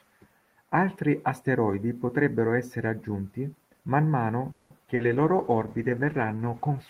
Altri asteroidi potrebbero essere aggiunti man mano che le loro orbite verranno